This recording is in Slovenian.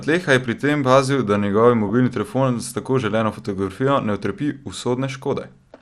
tleh, a je pri tem pazil, da njegov mobilni telefon s tako želeno fotografijo ne utrpi usodne škode.